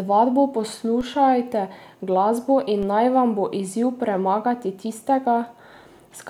vadbo poslušajte glasbo in naj vam bo izziv premagati tistega, s